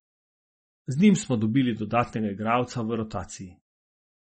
Z njim smo dobili dodatnega igralca v rotaciji.